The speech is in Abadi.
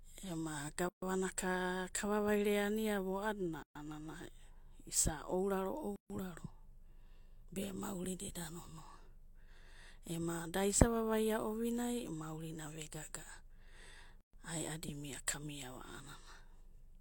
Ema gavanaka kava'vaireaniava a'anana isa ouraro ouraro be maurida eda nonoa aeadi mia kamiava a'anana.